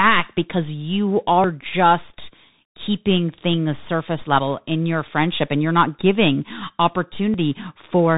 back because you are just keeping things surface level in your friendship and you're not giving opportunity for